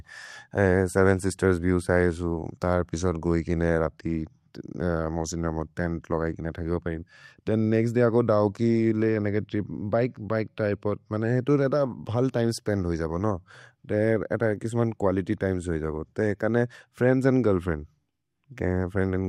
Seven sisters views अयेसु। तर् पिसत् गोइ किने, रति, मसिन मोर् तेन्त् लोगय् किने थगि हो परिन्। थेन् नेक्स्त् दय् अको दव्कि ले नेगत्रि। भिके, बिके, त्रिपोद्। मने हेतु रेह्त भल् तिमे स्पेन्द् होइ जबो न। ते एत किस्मन् कुअलित्य् तिमेस् होइ जबो। ते कने फ्रिएन्द्स् अन्द् गिर्ल्फ्रिएन्द्। के फ्रिएन्द्स् अन्द्